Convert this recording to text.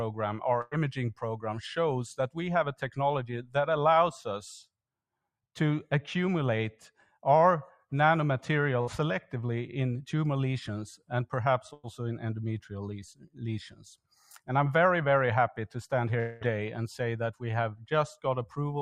program, our imaging program, shows that we have a technology that allows us to accumulate are nanomaterials selectively in tumor lesions and perhaps also in endometrial lesions. And I'm very, very happy to stand here today and say that we have just got approval